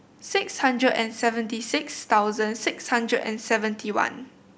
six hundred and seventy six thousand six hundred and seventy one